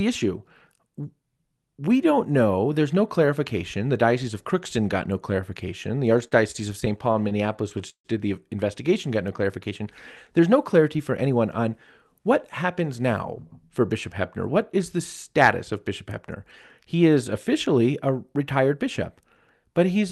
the issue we don't know. There's no clarification. The Diocese of Crookston got no clarification. The Archdiocese of St. Paul in Minneapolis, which did the investigation, got no clarification. There's no clarity for anyone on what happens now for Bishop Hoeppner. What is the status of Bishop Hoeppner? He is officially a retired bishop, but he's